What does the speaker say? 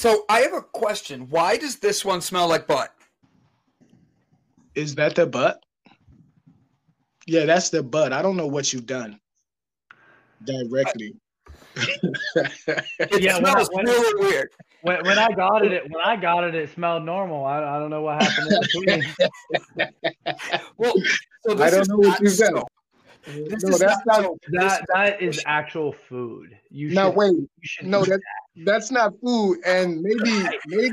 So I have a question. Why does this one smell like butt? Is that the butt? Yeah, that's the butt. I don't know what you've done directly. it yeah, smells when, really when, weird. When, when, I got it, when I got it, it smelled normal. I, I don't know what happened. well, so I don't know what you've This no, is that's not, so, that, that is actual food. You no, should, wait. You no, that, that, that's not food. And maybe right. maybe